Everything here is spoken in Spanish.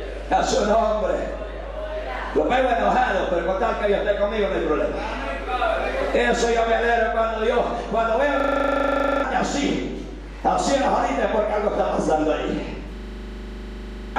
enojado, pero con tal que yo esté conmigo no hay problema. Eso yo me alegro cuando Dios, cuando veo así, así enojadita porque algo está pasando ahí. hermano,